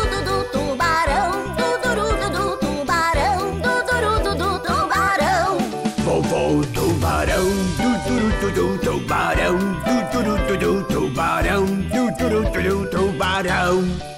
Tubarão, tuturutudu, tubarão, tuturutudu, tubarão, tuturutudu, tubarão.